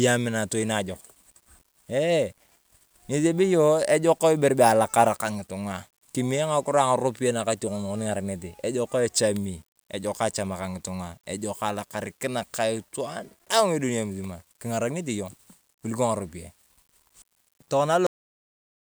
aminatoi niajokon. Eeh ng'esi ebeyo ejok ibere bee alakara kaa ng'itung'a kimee ng’akiro ang’aropiyae nyiking’arakinete. Ejou echami, ejok achamaa kang’itung’a, ejok alakarikinaa kaa itwaan daang msimaa king'arakinete yong kulikoo ng'aropiyae. Tokona